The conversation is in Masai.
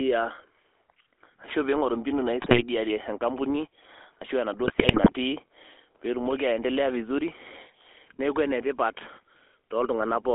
ashu piing'oru mbinu peyie isaidia enkampuni ashu enaduoa siai natii peetumoki aindelea vizuri. Neeku ene tipat tooltung'anak